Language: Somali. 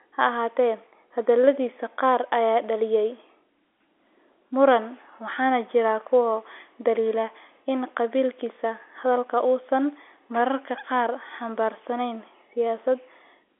ha ahaatee, hadaladiisa qaar ayaa dhaliyay muran, waxaana jira kuwa dhaliila in qaabkiisa hadalka uusan mararka qaar xambaarsanayn siyaasad